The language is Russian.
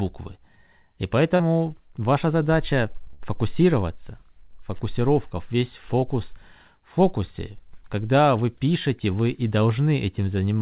буквы. И поэтому ваша задача фокусироваться, фокусировка, весь фокус – в фокусе. Когда вы пишете, вы и должны этим заниматься.